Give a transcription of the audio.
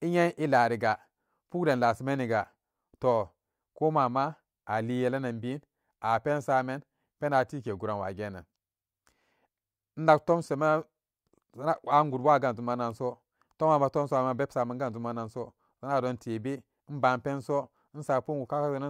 innye e lariga pukden la samaniga toh ko ma'ama ali yelanan bin a pensaman penan atike guran wagenan innaktomsemen donan pbaan gut waa ga dumannansu toman ma tom saman beb saman ga dumannanso nyadon tebe in pbaan penso insa pogumkaga